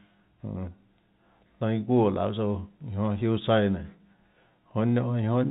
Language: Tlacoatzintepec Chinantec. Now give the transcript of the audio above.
jmm jainå guuè lauê tsouã jonã jiúâ tsaíã nénå jonã niónå jonã